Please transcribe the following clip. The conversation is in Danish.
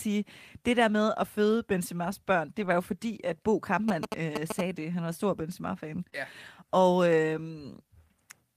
sige, det der med at føde Benzema's børn, det var jo fordi, at Bo Kampmann øh, sagde det. Han var stor Benzema-fan. Ja. Og øh,